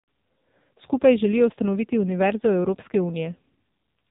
Skupaj želijo ustanoviti Univerzo Evropske unije.